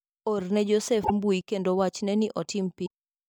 Orne Jospeh mbui kendo wachne ni otim piyo.